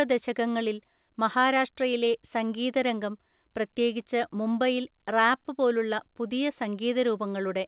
ദശകങ്ങളിൽ മഹാരാഷ്ട്രയിലെ സംഗീത രംഗം, പ്രത്യേകിച്ച് മുംബൈയിൽ റാപ്പ് പോലുള്ള പുതിയ സംഗീത രൂപങ്ങളുടെ